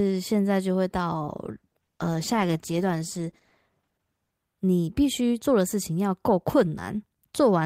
现在就会到呃下一个阶段是，你必须做的事情要够困难，做完